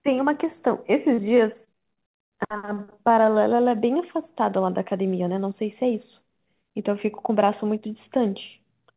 tem uma questão. Esses dias, a paralela ela é bem afastada lá da academia, né? Não sei se é isso. Então eu fico com o braço muito distante.